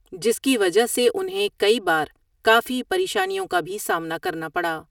جس کی وجہ سے انہیں کئی بار کافی پریشانوں کا بھی سامنا کرنا پڑا۔